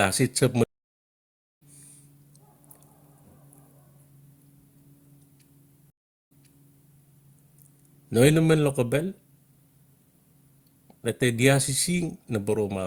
ase tsap male no inaman lokobel na te di asising naba rom